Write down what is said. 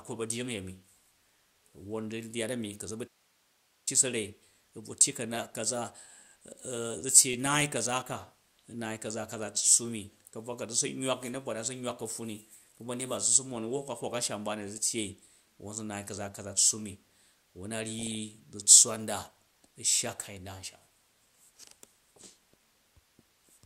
kop a̱dying a̱yemi, a̱won zu ryat ami, ku zu bu̱ tyi sarai u̱ bvu tyi ka̱nak ka̱za a zn tyi u naai ka̱za ka, u naai ka̱za ka za tssu mi ka̱bvwa ka zu su nywap u̱ na̱bvwa na zun nywap ka̱pffun ni bu̱ ba̱nyet bazu su mon u wa wu hwok a̱nsham nba ni zu tyi won zu naai ka̱za kaza tsuu mi a̱won a ryi zu tswa nda u̱ shya kai nda a̱nsham.